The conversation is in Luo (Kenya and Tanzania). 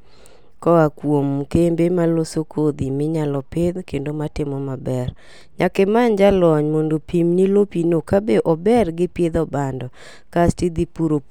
koa kuom kembe maloso kodhi minyalo pidh kendo matimo maber. Nyaki many jalony mondo opim ni lopi no kabe ober gi pidho bando kasti dhi puro